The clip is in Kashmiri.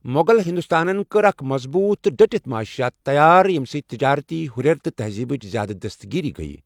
مغل ہندوستانن کٔر اکھ مضبوٗط تہٕ ڈٔٹتھ مُعاشِیات تیار، یَمہِ سۭتۍ تجٲرتی ہُرٮ۪ر تہٕ تہزیٖبٕچ زیادٕ دست گیری گیٔۍ۔